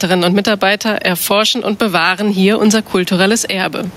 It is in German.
und Mitarbeiter erforschen und bewahren hier unser kulturelles Erbe.